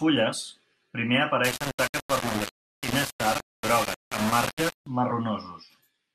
fulles, primer apareixen taques vermelloses i més tard grogues amb marges marronosos.